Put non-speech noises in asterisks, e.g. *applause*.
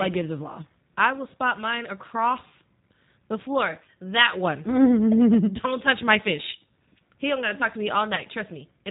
like, like dibs is law. I will spot mine across the floor. That one. *laughs* don't touch my fish. He don't gotta talk to me all night. Trust me, it